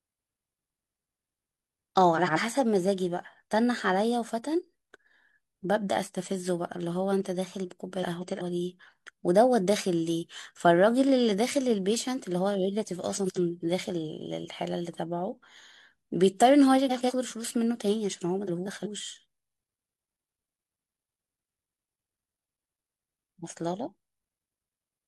اه على حسب مزاجي بقى تنح عليا وفتن ببدأ استفزه بقى اللي هو انت داخل بكوباية القهوة ليه ودوت داخل ليه فالراجل اللي داخل البيشنت اللي هو الريلاتيف اصلا داخل الحالة اللي تبعه بيضطر ان هو يرجع ياخد الفلوس منه تاني عشان هو ما دخلهوش واصله لك